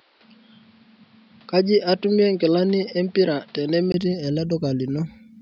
kaji atumie nkilani empira tenemetii ele duka lino